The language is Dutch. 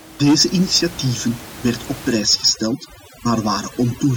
Deze initiatieven werden op prijs gesteld, maar waren